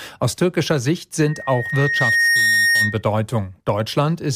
Aus türkischer Sicht sind auch Wirtschaftsthemen von Bedeutung. Deutschland ist